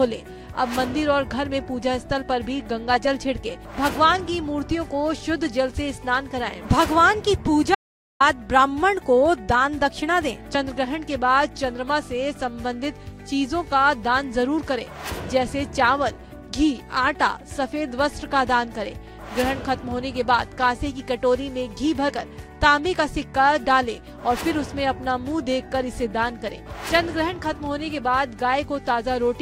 लें अब मंदिर और घर में पूजा स्थल पर भी गंगा जल छिड़के भगवान की मूर्तियों को शुद्ध जल से स्नान कराएं। भगवान की पूजा बाद ब्राह्मण को दान दक्षिणा दें। चंद्र ग्रहण के बाद चंद्रमा से संबंधित चीजों का दान जरूर करें जैसे चावल घी आटा सफेद वस्त्र का दान करें ग्रहण खत्म होने के बाद कांसे की कटोरी में घी भरकर तांबे का सिक्का डालें और फिर उसमें अपना मुंह देखकर इसे दान करें चंद्र ग्रहण खत्म होने के बाद गाय को ताज़ा रोटी